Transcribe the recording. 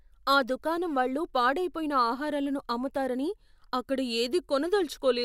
ఆ దుకాణం వాళ్ళు పాడైపోయిన ఆహారాలను అమ్ముతారని అక్కడ ఏదీ కొనదలచుకోలేదు.